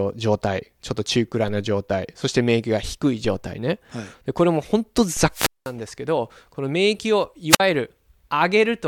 態、ちょっと中くらいな状態、そして免疫が低い状態ね。はい、でこれも本当ざっんですけど、この免疫をいわゆる上げる